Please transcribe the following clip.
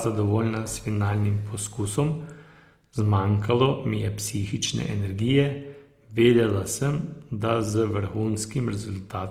zadovoljna s finalnim poskusom, zmanjkalo mi je psihične energije, vedela sem, da z vrhunskim rezultatom